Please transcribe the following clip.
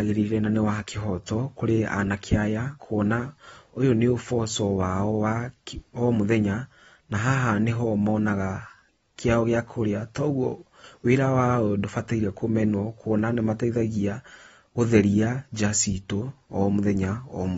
wagĩrĩire na nĩ wa kĩhoto kũrĩ anake aya, kwona ũyũ nĩ ũboco wao wa o mũthenya, na haha nĩho monaga kĩao gĩa kũrĩa, toguo wĩra wao ndũbatairwo kũmenwo kuona nĩ mateithagia gũtheria ja citũ o mũthenya o